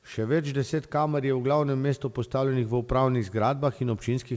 Še več deset kamer je v glavnem mestu postavljenih v upravnih zgradbah in občinskih